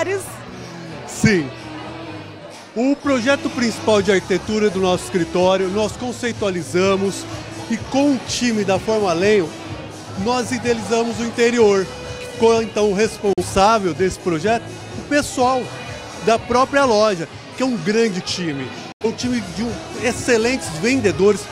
Sim. O projeto principal de arquitetura do nosso escritório, nós conceitualizamos e com o time da Forma Lenho, nós idealizamos o interior. Ficou então o responsável desse projeto o pessoal da própria loja, que é um grande time. um time de um, excelentes vendedores,